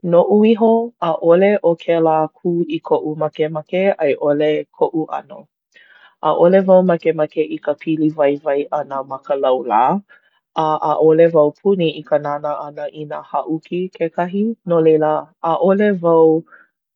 Noʻu iho, ʻaʻole ʻo kēlā kū i koʻu makemake a i ʻole koʻu ʻano. ʻAʻole wau makemake i ka piliwaiwai ʻana ma ka laulā, a ʻaʻole wau puni i ka nānā ʻana i nā haʻuki kekahi, no laila ʻaʻole wau